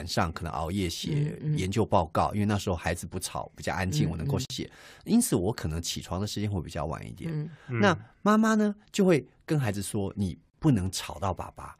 上可能熬夜写研究报告，因为那时候孩子不吵，比较安静，我能够写。因此，我可能起床的时间会比较晚一点。嗯。那妈妈呢，就会跟孩子说：“你不能吵到爸爸。